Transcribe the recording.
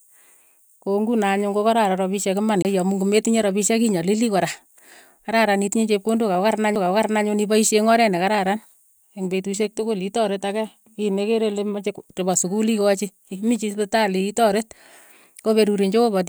ko nguno anyun ko kararan rapishek iman amu ngo' metinye rapishek inyalilii kora, kararan itinye chepkondok ako kararan anyun ipaishe eng' oreet ne kararan eng' petushek tukul, itoret ake chii ne kere ile mache chepo sukul ikochi, mii chii sipitali itoret, ko perurin cheopa